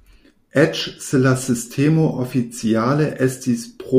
Eĉ se la sistemo oficiale estis